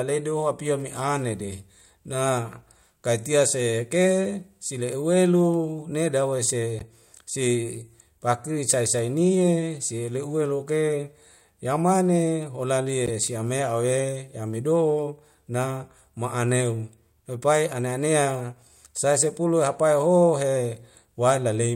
ledo apia me ane ne de na kaitia se'eke sile'uwelu nede dawese si pakri sai sai ni e se he'leuweloke yamane olalie siame awe yamedo na ma'aneu lupai ane anea sai sepulu hapai ho he wai lalei